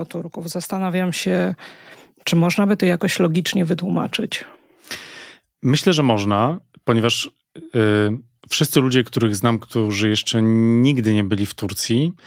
Turków. Zastanawiam się, czy można by to jakoś logicznie wytłumaczyć. Myślę, że można, ponieważ y, wszyscy ludzie, których znam, którzy jeszcze nigdy nie byli w Turcji,